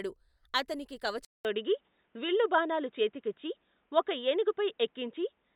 అతనికి కవచం తొడిగి, విల్లు బాణాలు చేతికిచ్చి, ఒక ఏనుగుపై ఎక్కించి